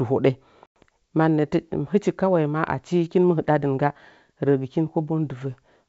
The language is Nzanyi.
dɨhoɗo manna hɨchi kawai ma achi hɨkin mɨ hɨɗa dɨn ngga rəgɨkin kobon dɨvə